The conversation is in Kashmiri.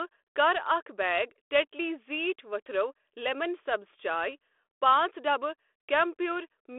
کر اکھ بیگ ٹٮ۪ٹلی زیٖٹھۍ ؤتھرو لٮ۪من سبٕز چاے، پانٛژ ڈبہٕ کیم پیور